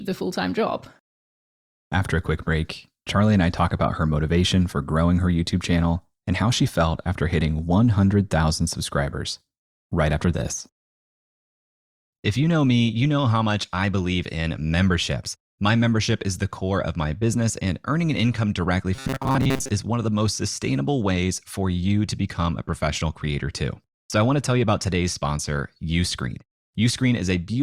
the full time job. After a quick break, Charlie and I talk about her motivation for growing her YouTube channel and how she felt after hitting 100,000 subscribers right after this. If you know me, you know how much I believe in memberships. My membership is the core of my business, and earning an income directly from your audience is one of the most sustainable ways for you to become a professional creator, too. So, I want to tell you about today's sponsor, Uscreen. Uscreen is a